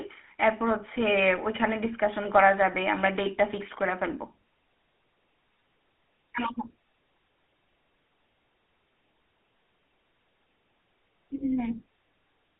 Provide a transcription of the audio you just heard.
এরপর হচ্ছে ওইখানে ডিসকাশন করা যাবে আমরা ডেটটা ফিক্সড করে ফেলবো কেমন হয়? হুম